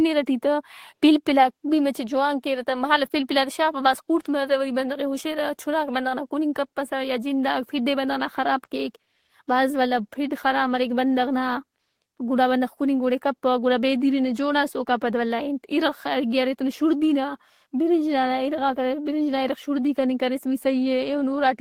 پِنِّرہ E T تہ۔ پلپلاک بھی مچہ جوان کیرہ تہ۔ مہالو پلپلات ئے شاغپہ بھاز خوڑت مریرہ وری بندغ ئے ہشِرہ۔ چُناک بندغ نا کننگ کپسہ یا جنداک، پھِڈ ئے بندغ نا خراب کیک بھاز۔ ولدا پھڈ خراب مریک بندغ نا۔ گُڑا بندغ کُننگ اوڑے کپک گڑابیدیر ئے نی جوڑاس اوکا پد ولدا ئے انت اِرغ خہ-کہ ارے تینا شُڑدی نا، برنج نا اِرغاک اریر۔ برنج نا اِرغ شُڑدی کننگ کریس بھی صحیح اے۔ ایہن اُرا